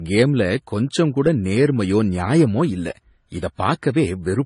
கேம்ல கொஞ்சம்கூட நேர்மையோ நியாயமோ இல்ல. இத பாக்கவே